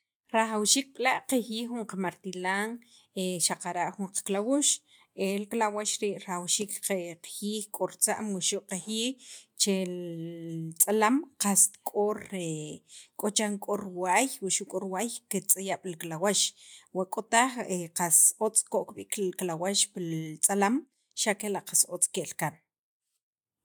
Rajawxiik b'la' qaqjiyij jun qamartilan xaqara' jun qaklawux, el k'awox rii' rajawxiik qajiyij che k'o ritza'm wuxu' qajiyij chel tz'alam qast k'or, k'o chiran k'o riwaay wuxu' k'o riwaay kitz'ayab' li klawax wo k'o taj qas otz ko'k b'iik li klawax pil tz'alam xa' kela' qas otz ke'l kaan.